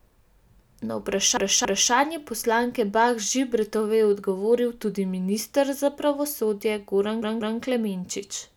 Na vprašanje poslanke Bah Žibertove je odgovoril tudi minister za pravosodje Goran Klemenčič.